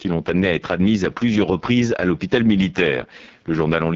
qui l'ont amené à être admise à plusieurs reprises à l'hôpital militaire. Le journal en